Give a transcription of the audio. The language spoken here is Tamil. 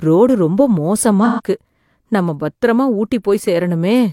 ரோடு ரொம்ப மோசமா இருக்கு, நம்ம பத்திரமா ஊட்டி போய் சேரணுமே.